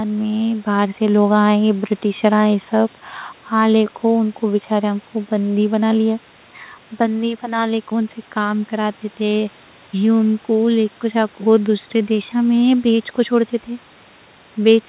میں باہر سے لوگ آئے، برٹیشر آئے。سب ہالے کوں ان بچاریاں کوں بندی بنا لیا، بندی بنا لے کو ان سے کام کراتے تھے。انوں لے جا کو دوسرے دیشان میں بیچ کو چھوڑتے تھے، بیچ